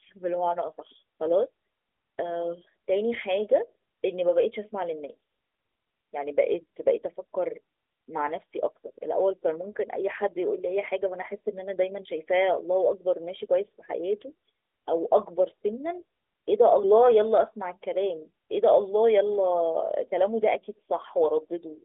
بالمعنى اصح خلاص آه، تاني حاجه اني ما بقتش اسمع للناس يعني بقيت بقيت افكر مع نفسي اكتر الاول كان ممكن اي حد يقول لي اي حاجه وانا احس ان انا دايما شايفاه الله اكبر ماشي كويس في حياته او اكبر سنا ايه ده الله يلا اسمع الكلام ايه ده الله يلا كلامه ده اكيد صح وردده